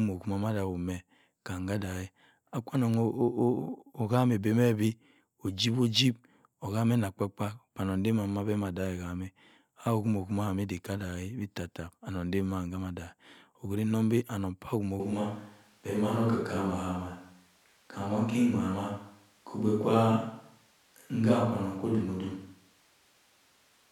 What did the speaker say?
’m kam ka daghe onong, agami ebeh meh bi, ojip ojip okama ene kpa- kpa akwa nong deh ma, mbo boh ada- ki kam a jum- ojum kam, idiek adaghe, okwiri nsong bi anong pu beh kameh eki- kama kam wa kimaya ka okpei kwi mkami okw-onong kwu okwum okwum